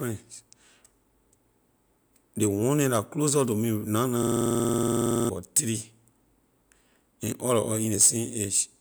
friends ley one neh la closer to me na na about three and all lor all in ley same age